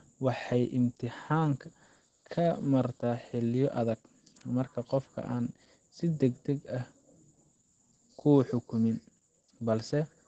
waxay imtixaan ka martaa xilliyo adag, marka qofka aan si degdeg ah kuu xukumin, balse